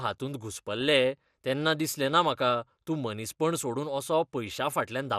हातूंत घुस्पल्ले तेन्ना दिसलें ना म्हाका तूं मनीसपण सोडून असो पयशांफाटल्यान